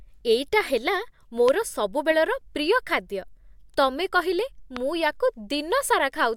ଏଇଟା ହେଲା ମୋର ସବୁବେଳର ପ୍ରିୟ ଖାଦ୍ୟ, ତମେ କହିଲେ, ମୁଁ ୟାକୁ ଦିନ ସାରା